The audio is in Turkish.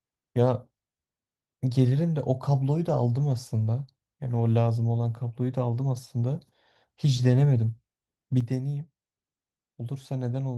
Ya gelirim de o kabloyu da aldım aslında. Yani o lazım olan kabloyu da aldım aslında. Hiç denemedim. Bir deneyeyim. Olursa neden